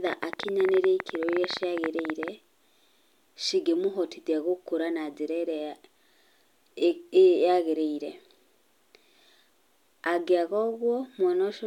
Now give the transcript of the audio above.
akinyanĩrie ikĩro irĩa ciagĩrĩire, cingĩmũhotithia gũkũra na njĩra ĩrĩa ĩĩ yaagĩrĩire. Angĩaga ũguo mwana ũcio